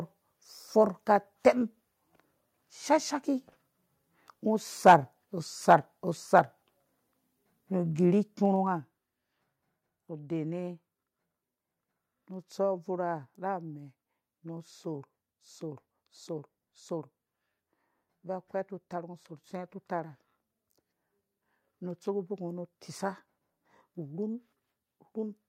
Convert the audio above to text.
fɔrh ka teng shasha ki nu sarh sarh sarh nu girhi ikpurhi nga dene. nu stu abvurha rha mɛɛ nu sorh sorh sorh baakwai atutaar ngɔ sorh tsuwe atutaarha nu tsorhu udok nga nu tisa urhun rhun